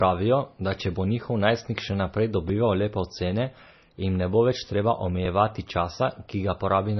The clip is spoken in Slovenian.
pravijo, da če bo njihov najstnik še naprej dobival lepe ocene, jim ne bo več treba omejevati časa, ki ga porabi